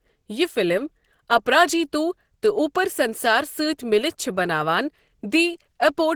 یہ فلم، اپراجیتو تہٕ اپُر سنسار سۭتۍ مِلتھ چھِ بناوان دی اپو